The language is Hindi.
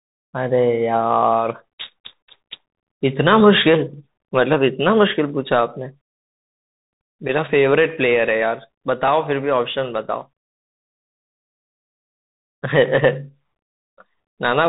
अरे यार इतना मुश्किल मतलब इतना मुश्किल पूछा आपने मेरा फेवरेट प्लेयर है यार बताओ फिर भी ऑप्शन बताओ ना ना